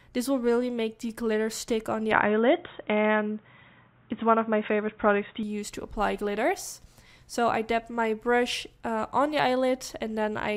This will really make the glitter stick on the eyelid and it's one of my favorite products to use to apply glitters. So I dab my brush uh, on the eyelid and then I